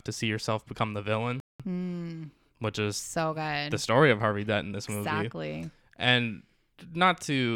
to see yourself become the villain, mm. which is so good. The story of Harvey Dent in this movie, exactly. And not to